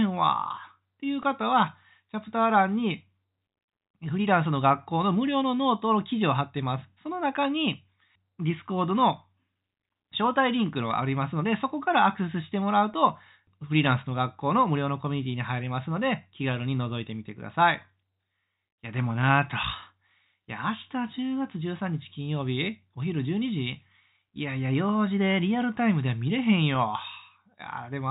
んわ。っていう方は、チャプター欄にフリーランスの学校の無料のノートの記事を貼ってます。その中に、ディスコードの招待リンクがありますので、そこからアクセスしてもらうと、フリーランスの学校の無料のコミュニティに入れますので、気軽に覗いてみてください。いや、でもなぁと。いや、明日10月13日金曜日、お昼12時いやいや、用事でリアルタイムでは見れへんよ。いや、でも